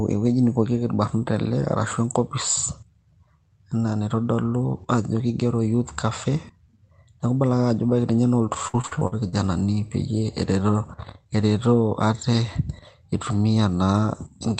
ewueji neikokieki irbanot ele, ashu enkopis, enaa enaitodolu ajo kigero youth curfew, neeku ibala ake ajo ebaki na olturrur lorkijanani, peyie eretoo ate itumia naa